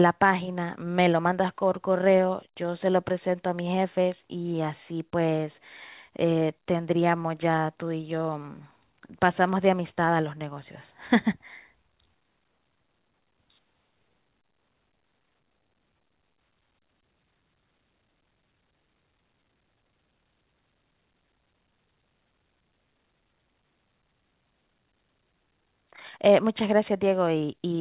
la página, me lo mandas por correo, yo se lo presento a mis jefes y así pues eh, tendríamos ya tú y yo, mm, pasamos de amistad a los negocios. Eh, muchas gracias, Diego, y, y